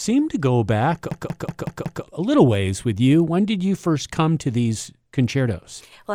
seem to go back a little ways with you. When did you first come to these concertos? Well,